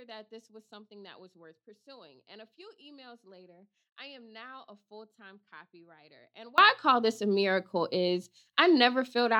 that this was something that was worth pursuing. And a few emails later, I am now a full time copywriter. And why I call this a miracle is I never filled